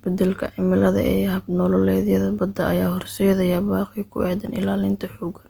isbeddelka cimilada ee hab-nololeedyada badda ayaa horseedaya baaqyo ku aaddan ilaalinta xooggan